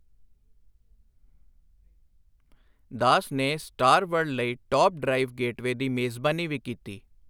ਦਾਸ ਨੇ Star World ਲਈ Top Drive Gateway ਦੀ ਮੇਜਬਾਨੀ ਵੀ ਕੀਤੀ।